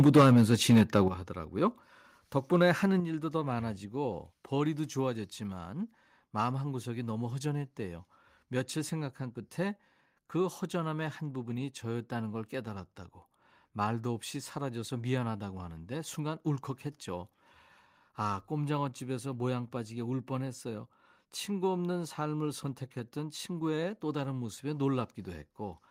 하면서 지냈다고 하더라고요. 덕분에 하는 일도 더 많아지고 벌이도 좋아졌지만 마음 한구석이 너무 허전했대요. 며칠 생각한 끝에 그 허전함의 한 부분이 저였다는 걸 깨달았다고 말도 없이 사라져서 미안하다고 하는데 순간 울컥했죠. 아, 꼼장어집에서 모양 빠지게 울 뻔했어요. 친구 없는 삶을 선택했던 친구의 또 다른 모습에 놀랍기도 했고